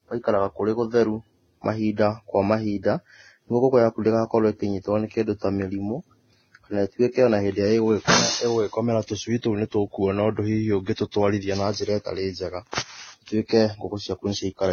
gũgaikaraga kũrĩ gũtheru mahinda kwa mahinda, nĩguo ngũkũ yaku ndĩgakorwo ĩkĩnyitwo nĩ kĩndũ ta mĩrimũ kana ĩtuĩke o na hĩndĩ ĩrĩa ĩgũgĩkomera tũcui tou nĩ tũkuona ũndũ hihi ũngĩtũtwarithia na njĩra ĩtarĩ njega, ĩtuĩke ngũkũ ciaku nĩ ciakira